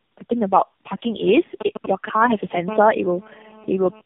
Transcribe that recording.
the thing about parking is it your car has a sensor it will it will